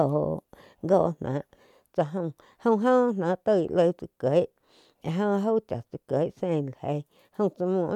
joh, joh náh tsá jaum aum oh ná toi laig tsá kieg áh jo jau chá tsá kie sein la jei aum tsá muo